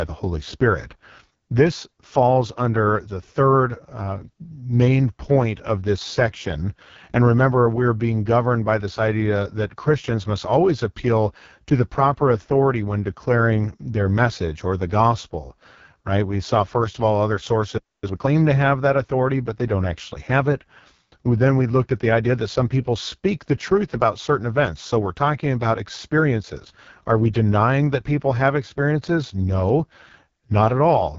the Holy Spirit. This falls under the third uh, main point of this section. And remember, we're being governed by this idea that Christians must always appeal to the proper authority when declaring their message or the gospel right? We saw, first of all, other sources would claim to have that authority, but they don't actually have it. Then we looked at the idea that some people speak the truth about certain events. So we're talking about experiences. Are we denying that people have experiences? No. Not at all.